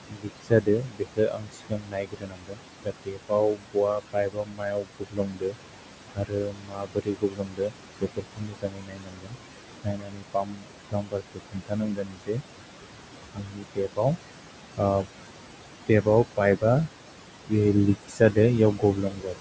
लिक्सद्। भेख अन्ग् क्सिकन्ग् नैक् रिनन्गन्। दैप् अव् बुअ क्सैबव् म यव् गोब्लोन्ग्द्। हर् म ब रि गोब्लोन्ग्द्। भेफर्क मु जन्गय् नैनन्गन्। दैप् अव् बुअ क्सैबव् म यव् गोब्लोन्ग्द्। भेख अन्ग् क्सिकन्ग् नैक् रिनन्गन्। दैप् अव् बुअ क्सैबव् म यव् गोब्लोन्ग्द्।